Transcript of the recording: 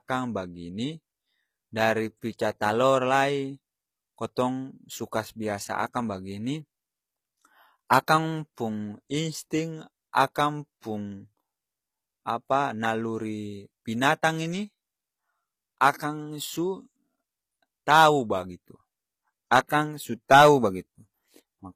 akang bagini, dari pica talor lai, kotong su kas biasa akang bagini, akang pung insting, akang pung apa naluri binatang ini akang su tau bagitu. Akang su tau bagitu.